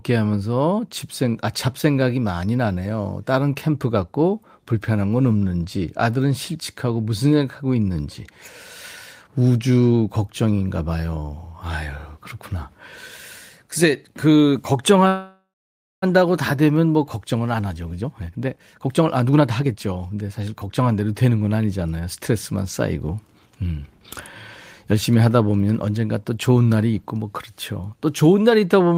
하면서 집생, 아, 잡생각이 많이 나네요. 딸은 캠프 갔고 불편한 건 없는지, 아들은 실직하고 무슨 생각하고 있는지. 우주 걱정인가 봐요. 아유, 그렇구나. 글쎄 그 걱정한다고 다 되면 뭐 걱정은 안 하죠, 그죠? 네. 근데 걱정을 아 누구나 다 하겠죠. 근데 사실 걱정한 대로 되는 건 아니잖아요. 스트레스만 쌓이고. 음. 열심히 하다 보면 언젠가 또 좋은 날이 있고 뭐 그렇죠. 또 좋은 날이 있다